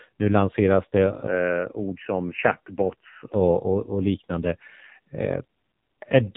nu lanseras det eh, ord som chatbots och, och, och liknande. Eh, är